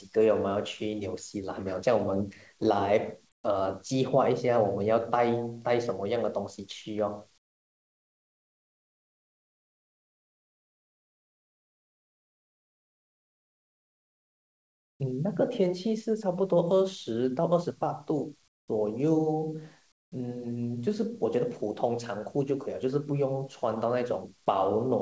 个月我们要去纽西兰了，这样我们来呃计划一下我们要带带什么样的东西去哦。嗯，那个天气是差不多二十到二十八度左右，嗯，就是我觉得普通长裤就可以了，就是不用穿到那种保